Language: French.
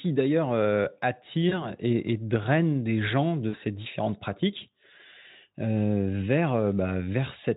qui d'ailleurs euh, attire et, draine des gens de ces différentes pratiques euh, vers, euh, bah, vers cette,